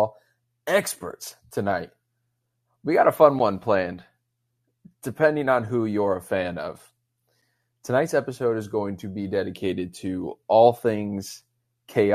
experts tonight. We got a fun one planned, depending on who you're a fan of. Tonight's episode is going to be dedicated to all things